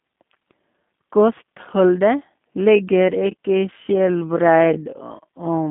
Kostholdet legger ikke Skjelbreid